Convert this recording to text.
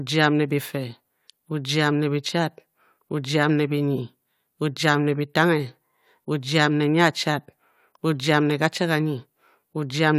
bujam ne byifee, bujem ne byichet, bujam esim etange, bujam, esin nyatchat, bujam esim kachat kanyi, bujam